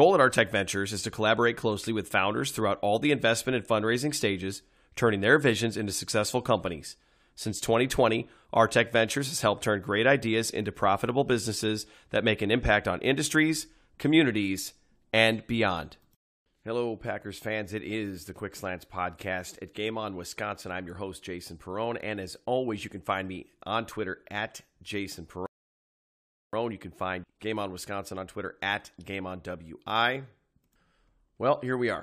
goal at Artech Ventures is to collaborate closely with founders throughout all the investment and fundraising stages, turning their visions into successful companies. Since 2020, Artech Ventures has helped turn great ideas into profitable businesses that make an impact on industries, communities, and beyond. Hello, Packers fans. It is the Quick Slants podcast at Game On Wisconsin. I'm your host, Jason Perrone. And as always, you can find me on Twitter at Jason Perrone. You can find Game On Wisconsin on Twitter at Game On WI. Well, here we are.